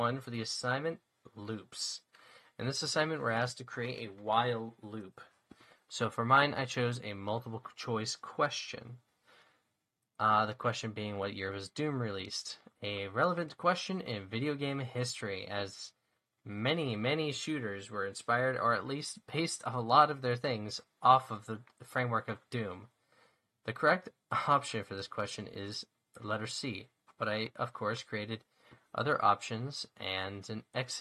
1 for the assignment Loops. In this assignment, we're asked to create a while loop. So for mine, I chose a multiple choice question. Uh, the question being, what year was Doom released? A relevant question in video game history, as many, many shooters were inspired or at least based a lot of their things off of the framework of Doom. The correct option for this question is letter C, but I, of course, created other options and an exit,